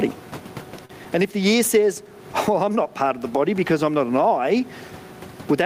And if the ear says, Well, I'm not part of the body because I'm not an eye. Would